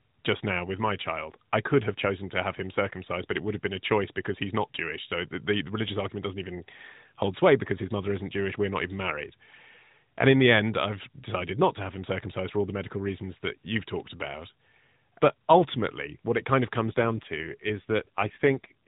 just now with my child. I could have chosen to have him circumcised, but it would have been a choice because he's not Jewish. So the, the, religious argument doesn't even hold sway because his mother isn't Jewish. We're not even married. And in the end, I've decided not to have him circumcised for all the medical reasons that you've talked about. But ultimately, what it kind of comes down to is that I think